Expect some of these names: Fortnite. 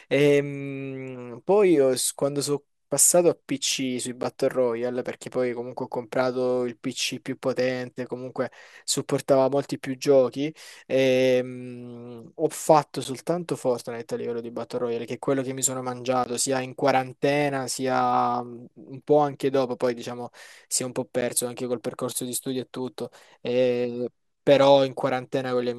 Ehm, poi io s- quando sono passato a PC sui Battle Royale, perché poi comunque ho comprato il PC più potente, comunque supportava molti più giochi, Ehm, ho fatto soltanto Fortnite a livello di Battle Royale, che è quello che mi sono mangiato sia in quarantena, sia mm, un po' anche dopo, poi diciamo si è un po' perso anche col percorso di studio e tutto. Eh, però in quarantena con gli